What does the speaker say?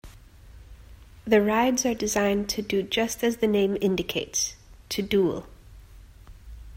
The rides are designed to do just as the name indicates: to duel.